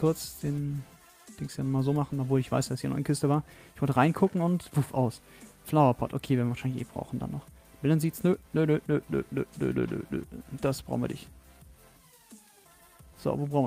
kurz den Dings dann mal so machen, obwohl ich weiß, dass hier noch eine Kiste war. Ich wollte reingucken und puff, aus. Flowerpot, okay, werden wir wahrscheinlich eh brauchen dann noch. Willen sieht's, nö, nö, nö, nö, nö, nö, nö, nö, nö, das brauchen wir nicht. So, wo brauchen wir